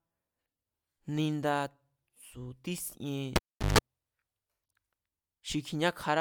ninda tsu̱tísien xi kjiñákjarába̱,